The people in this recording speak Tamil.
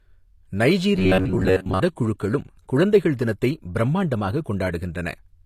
நைஜீரியாவில் உள்ள மதக் குழுக்களும் குழந்தைகள் தினத்தை பிரமாண்டமாக கொண்டாடுகின்றன.